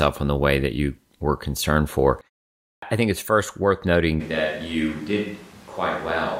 in the way that you were concerned for. I think it's first worth noting that you did quite well,